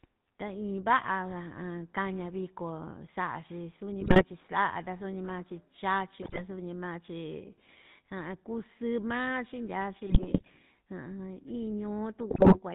ta iin vaꞌa kaña viko saꞌa‑chi suu‑ñi maa‑chi saꞌa ta suu‑ñi maa‑chi chachi ta suu‑ñi maa‑chi kusɨɨ maa‑chi ndya‑chi iin ñuu tuku